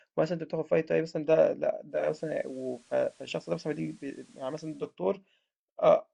مثلا انت بتاخد في اي تي اي مثلا ده لا ده مثلا وف- فالشخص ده مثلا بيجي بي- يعني مثلا الدكتور اه